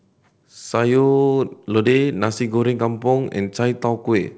Sayur Lodeh Nasi Goreng Kampung and chai tow kway